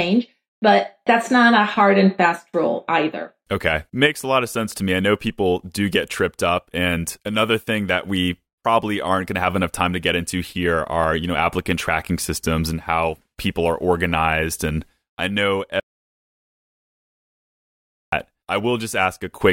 change but that's not a hard and fast rule either. Okay. Makes a lot of sense to me. I know people do get tripped up. And another thing that we probably aren't going to have enough time to get into here are, you know, applicant tracking systems and how people are organized. And I know that. I will just ask a quick,